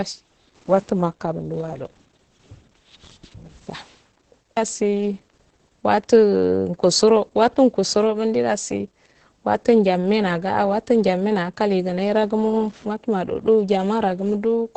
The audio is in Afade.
wagh watwankkah nduwalo dasi wattu wattu kusoro mundi dasi wattu ndjammena ga wattu ndjamenna go kalu gu nera gu madu waddu madudu jama'a rogu mu